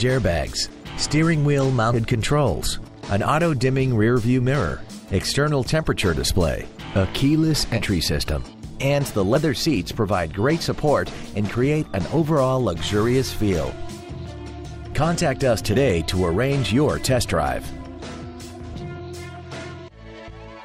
airbags, steering wheel mounted controls, an auto-dimming rear view mirror, external temperature display, a keyless entry system, and the leather seats provide great support and create an overall luxurious feel. Contact us today to arrange your test drive.